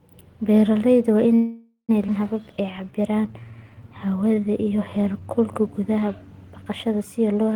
Beeralayda waa inay habab ay ku cabbiraan hawada iyo heerkulka gudaha baqashada si loo